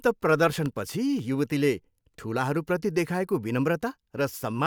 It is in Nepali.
प्रदर्शनपछि युवतीले ठुलाहरूप्रति देखाएको विनम्रता र सम्मान